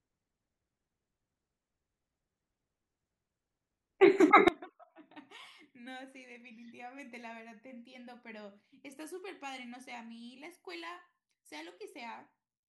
No, sí, definitivamente, la verdad te entiendo, pero está súper padre, no sé, a mí la escuela, sea lo que sea,